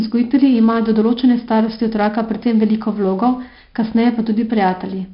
vzgojitelji imajo do določene starosti otroka pri tem veliko vlogo, kasneje pa tudi prijatelji.